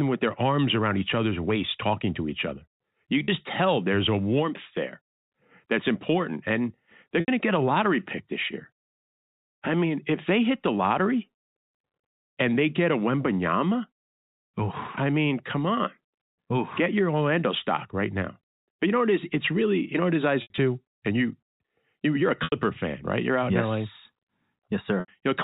them with their arms around each other's waist talking to each other. You just tell there's a warmth there that's important. And they're going to get a lottery pick this year. I mean, if they hit the lottery and they get a Wembanyama, I mean, come on. Oof. Get your Orlando stock right now. But you know what it is? It's really, you know what it is, Isaac, too? And you, you you're a Clipper fan, right? You're out yes. in LA. Yes, sir. You know,